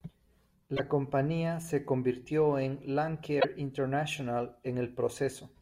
La compañía se convirtió en Lancair International en el proceso.